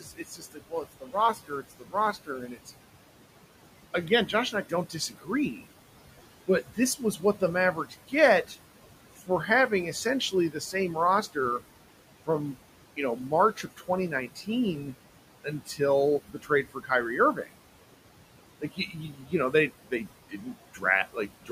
is, it's just like, well, it's the roster, it's the roster, and it's again, Josh and I don't disagree, but this was what the Mavericks get for having essentially the same roster from you know March of 2019 until the trade for Kyrie Irving. Like you, you know they they didn't draft like